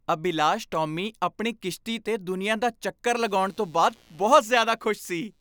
ਅਭਿਲਾਸ਼ ਟੌਮੀ ਆਪਣੀ ਕਿਸ਼ਤੀ 'ਤੇ ਦੁਨੀਆ ਦਾ ਚੱਕਰ ਲਗਾਉਣ ਤੋਂ ਬਾਅਦ ਬਹੁਤ ਜ਼ਿਆਦਾ ਖੁਸ਼ ਸੀ।